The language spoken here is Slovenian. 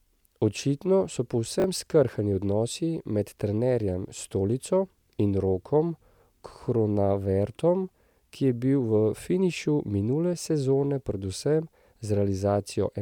Očitno so povsem skrhani odnosi med trenerjem Stolico in Rokom Kronavetrom, ki je bil v finišu minule sezone predvsem z realizacijo